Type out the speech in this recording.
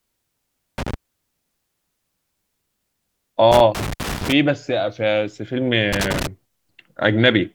اه في بس في بس فيلم آه، اجنبي